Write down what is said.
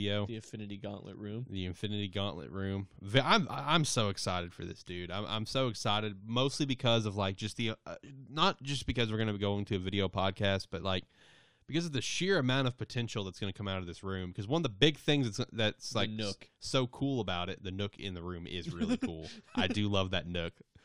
The Infinity Gauntlet room. The Infinity Gauntlet room. I'm I'm so excited for this, dude. I'm I'm so excited mostly because of like just the uh, not just because we're going to be going to a video podcast, but like because of the sheer amount of potential that's going to come out of this room. Because one of the big things that's, that's like nook. so cool about it, the nook in the room is really cool. I do love that nook